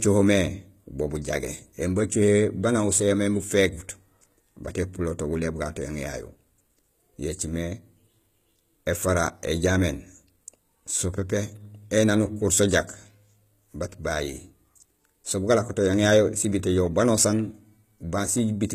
écoho mé bo bujagé éni bacohohé baa usin yo mé bufégut bat épulo to gulé bugato yang yayu yo écimé éfara, éjaméén so pépé éni aan ukuur so jak bat bayi so bugalakoto yang yayu si biit éyoow baan nusaan baan dsibiit